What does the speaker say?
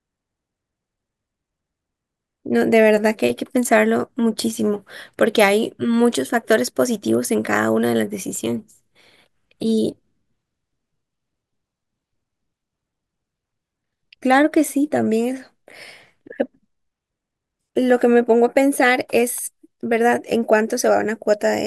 No, de verdad que hay que pensarlo muchísimo, porque hay muchos factores positivos en cada una de las decisiones. Y Claro que sí, también es- lo que me pongo a pensar es, ¿verdad?, en cuánto se va una cuota de